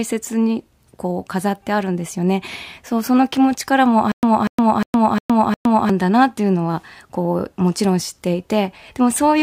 切にこう飾ってあるんですよね。そうその気持ちからもあんだなっていうのはこうもちろん知っていてでもそうい